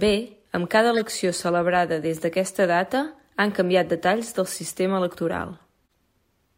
amb cada elecció celebrada des d'aquesta data han canviat detalls del sistema electoral.